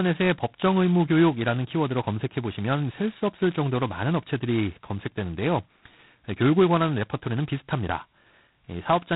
인터넷에 법정 의무 교육이라는 키워드로 검색해 보시면 셀 수 없을 정도로 많은 업체들이 검색되는데요. 예, 교육을 권하는 레퍼토리는 비슷합니다. 사업장이